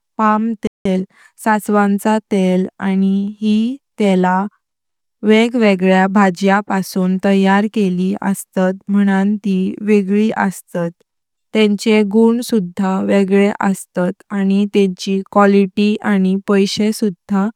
पाळम तेळ, सासवांच्या तेळ आणी यी तेलां वेग वेगळ्या भजा पासून तयार केली अस्तात मणान ती वेगळी अस्तात तेन्के गुण सुधा वेगले अस्तात आणी तेंची क्वालिटी आणी पैसे सुधा